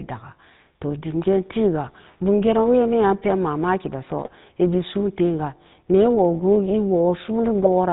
dakka to dim geentiga bungeran wemiyan den mamaki beso evisoon teenga neewoo ewoo soon